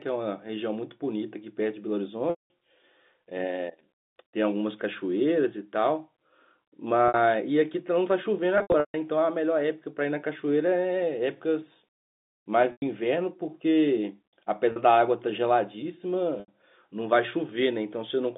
que é uma região muito bonita aqui perto de Belo Horizonte. Tem algumas cachoeiras e tal. Mas e aqui tá- não tá chovendo agora, né? Então a melhor época pra ir na cachoeira é épocas mais inverno, porque apesar da água estar geladíssima, não vai chover, né? Então você não